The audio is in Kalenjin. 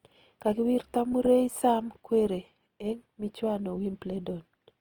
Kakiwirta Murray Sam Querrey eng michuano Wimbledon.